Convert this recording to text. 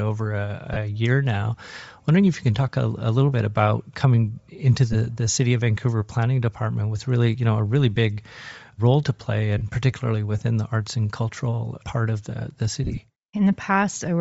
over a, a year now. Wondering if you can talk a, a, little bit about coming into the, the City of Vancouver Planning Department with really, you know, a really big role to play, and particularly within the arts and cultural part of the, the city. In the past, I